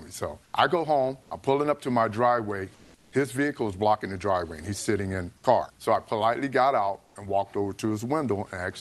me. So I go home, I'm pulling up to my driveway. His vehicle is blocking the driveway and he's sitting in the car. So I politely got out and walked over to his window and asked